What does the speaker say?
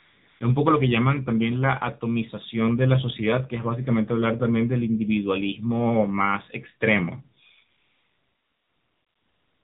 Es un poco lo que llaman también la atomización de la sociedad, que es básicamente hablar también del individualismo más extremo.